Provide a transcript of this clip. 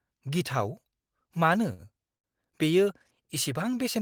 गिथाव? मानो? बेयो इसिबां बेसेन